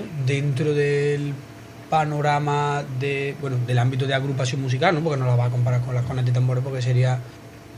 dentro del panorama de, bueno, del ámbito de agrupación musical, ¿no? Porque no la va a comparar con las conas de tambores porque sería